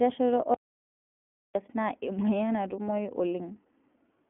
enkitashoto na emoyian natumoyu oleng.